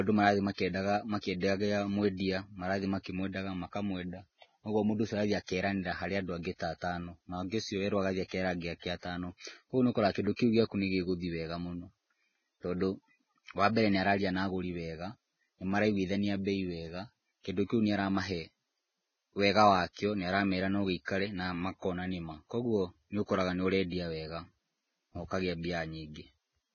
andũ marathiĩ mwendia marathiĩ makĩmwendaga, makamwenda, kũguo mũndũ ũcio arathiĩ akeranĩra harĩ andũ angĩ ta atano nake ũcio werwo agathiĩ akera andũ angĩ atano. Kũguo nĩ ũkoraga kĩndũ kĩu gĩaku nĩ gĩgũthi wega mũno, tondũ wa mbere nĩ araria na gũri wega, nĩ maraiguithania mbei wega, kĩndũ kĩu nĩ aramahe wega wakĩo, nĩ aramera no gĩikare na makona nĩ ma, kũguo nĩ ũkoraga nĩ urendia wega na ũkagĩa mbia nyingĩ.